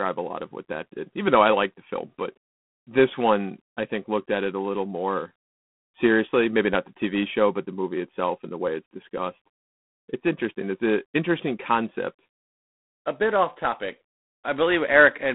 a lot of what that did even though i like the film but this one I think looked at it a little more seriously. Maybe not the TV show, but the movie itself and the way it's discussed. It's interesting. It's an interesting concept. A bit off topic. I believe Eric had